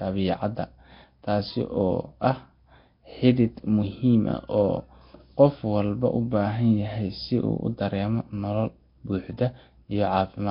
dabiicadda, taas oo ah xidhiidh muhiim ah oo qof walba u baahan yahay si uu u dareemo nolol buuxda iyo caafimaad.